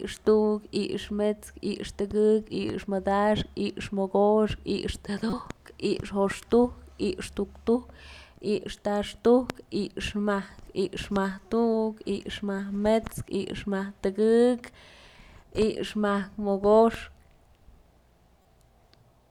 i'ixë tu'uk, i'ixë met'skë, i'ixë tëgëk, i'ixë madaxkë, i'ixëmogoxkë, i'ixë tudujkë, i'ixë juxtukë, i'ixë tuktujk, i'ixë taxtujk, i'ixë majkë, i'ixë majk tu'uk, i'ixë majk met'skë, i'ixë majk tëkëk, i'ixë majk mogoxkë.